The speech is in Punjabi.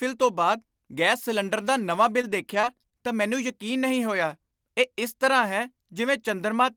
ਤੋਂ ਬਾਅਦ ਗੈਸ ਸਿਲੰਡਰ ਦਾ ਨਵਾਂ ਬਿੱਲ ਦੇਖਿਆ ਤਾਂ ਮੈਨੂੰ ਯਕੀਨ ਨਹੀਂ ਹੋਇਆ। ਇਹ ਇਸ ਤਰ੍ਹਾਂ ਹੈ ਜਿਵੇਂ ਚੰਦਰਮਾ